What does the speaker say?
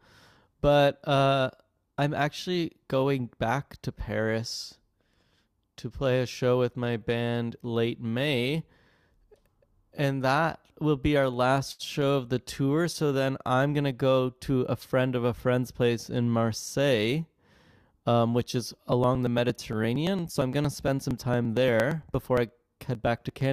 But uh I'm actually going back to Paris to play a show with my band late May and that will be our last show of the tour. So then I'm gonna go to a friend of a friend's place in Marseille, um, which is along the Mediterranean. So I'm gonna spend some time there before I head back to